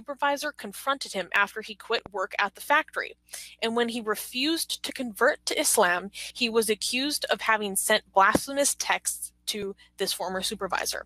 supervisor confronted him after he quit work at the factory. And when he refused to convert to Islam, he was accused of having sent blasphemous texts to this former supervisor.